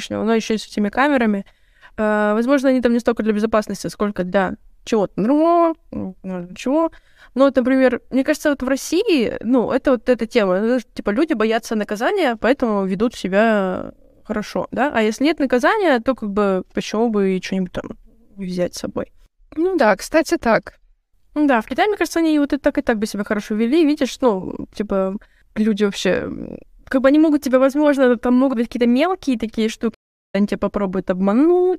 лишнего. Но еще и с этими камерами. Э, возможно, они там не столько для безопасности, сколько для чего-то другого, ну, чего. Но например, мне кажется, вот в России, ну, это вот эта тема. Ну, типа люди боятся наказания, поэтому ведут себя хорошо, да? А если нет наказания, то как бы почему бы и что-нибудь там взять с собой? Ну да, кстати, так. Ну да, в Китае, мне кажется, они вот и так и так бы себя хорошо вели, видишь, ну, типа, люди вообще как бы они могут тебя, возможно, там могут быть какие-то мелкие такие штуки, они тебя попробуют обмануть,